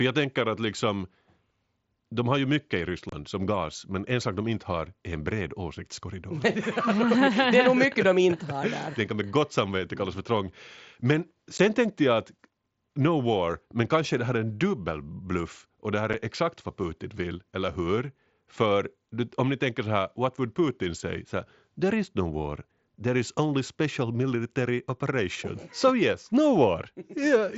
För jag tänker att liksom de har ju mycket i Ryssland som gas, men en sak de inte har är en bred åsiktskorridor. det är nog mycket de inte har där. Den kan med gott samvete kallas för trång. Men sen tänkte jag att no war, men kanske det här är en dubbelbluff och det här är exakt vad Putin vill, eller hur? För om ni tänker så här, what would Putin say? Så här, There is no war there is only special military operation. So yes, no war. Yeah,